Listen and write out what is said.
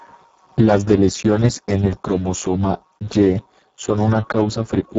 Las deleciones en el cromosoma Y son una causa